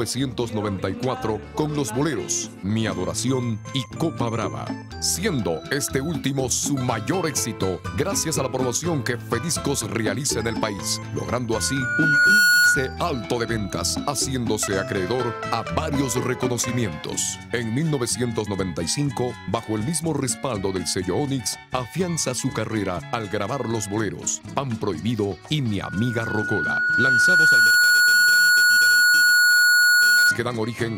1994 con los boleros Mi Adoración y Copa Brava, siendo este último su mayor éxito gracias a la promoción que Fediscos realiza en el país, logrando así un índice alto de ventas, haciéndose acreedor a varios reconocimientos. En 1995, bajo el mismo respaldo del sello Onix, afianza su carrera al grabar los boleros, Pan Prohibido y Mi Amiga Rocola, lanzados al mercado con gran acogida del público. Temas que dan origen